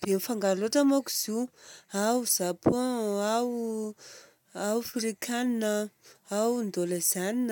be fangaro loatra manko izy io, ao Japon, ao Afrikanina a, ao Indonesianina.